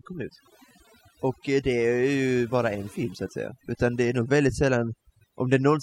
kom ut. Och eh, det är ju bara en film så att säga, utan det är nog väldigt sällan, om det någonsin